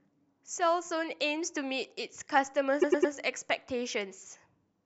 Selsun aims to meet its customers' expectations